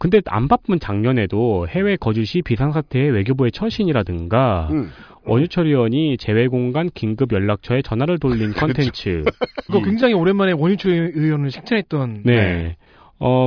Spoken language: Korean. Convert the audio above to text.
근데 안 바쁜 작년에도 해외 거주 시 비상사태의 외교부의 처신이라든가, 음. 원유철 의원이 재외공간 긴급 연락처에 전화를 돌린 그렇죠. 컨텐츠. 그거 굉장히 오랜만에 원유철 의원을 칭찬했던. 네. 네. 어,